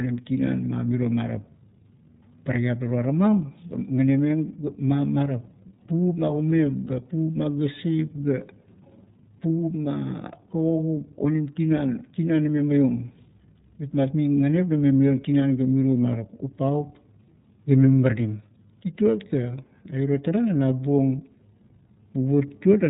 onim tinan ma miro marap parakiap la tauramam, nganemeng ma marap, puvup ma kemep, ga puvap ma gasip, ga puvap ma kagogup onim tinan, tinan lame maiom. Mitmat mi nganep la mime maiom tinan ga miro marap upau, ga ime maranim. Tituot ga na iro tara, la na buong, bubuo tituot la